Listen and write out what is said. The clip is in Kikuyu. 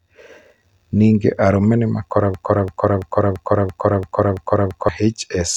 Ningĩ arũme nĩ makoragwo HSCR